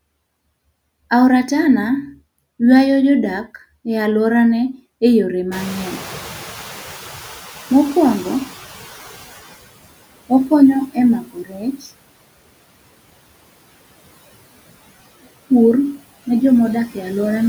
Aora Tana ywayo jo dak e aluora ne e yore mang'eny. Ma okuongo okonyo e mako rech, pur ne jo ma odak e aluora